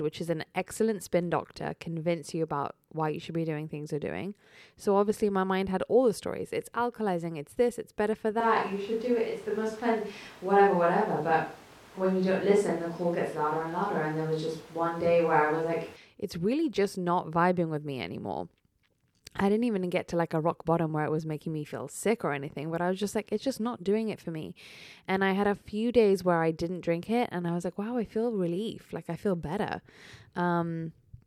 which is an excellent spin doctor convince you about why you should be doing things you're doing so obviously my mind had all the stories it's alkalizing it's this it's better for that you should do it it's the most clean whatever whatever but when you don't listen, the call gets louder and louder. And there was just one day where I was like, it's really just not vibing with me anymore. I didn't even get to like a rock bottom where it was making me feel sick or anything, but I was just like, it's just not doing it for me. And I had a few days where I didn't drink it and I was like, wow, I feel relief. Like I feel better. Um,